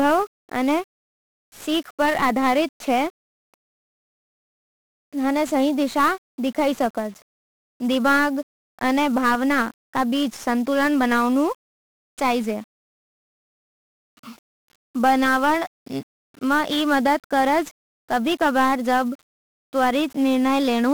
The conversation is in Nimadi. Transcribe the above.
अनुभव अने सीख पर आधारित होवे है, थाने सही दिशा दिखावै है। दिमाग अने भावना के बीच संतुलन बनावण में ई मदद करै है। कभी-कभार जब त्वरित निर्णय लेवां